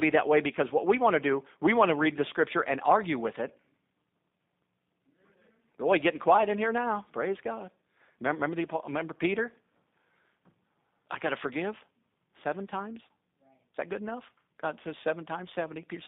be that way because what we want to do, we want to read the scripture and argue with it. Boy, getting quiet in here now. Praise God. Remember, remember, the, remember Peter? I got to forgive seven times? Is that good enough? God says seven times 70. Peter